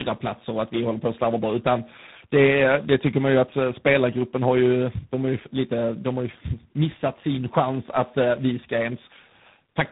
platser och att vi håller på att slarva bort, utan det, det tycker man ju att eh, spelargruppen har ju, de har ju lite, de har ju missat sin chans att eh, vi ska ens